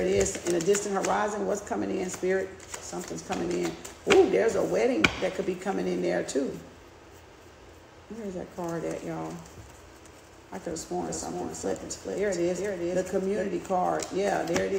it is. In a distant horizon, what's coming in, spirit? Something's coming in. Ooh, there's a wedding that could be coming in there, too. Where's that card at, y'all? I could have sworn something flipped. There it is. The community card. Yeah, there it